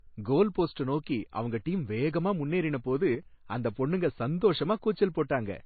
கோல் post நோக்கி அவங்க team வேகமா முன்னேறின போது அந்தப் பொண்ணுங்க சந்தோஷமா கூச்சல் போட்டாங்க.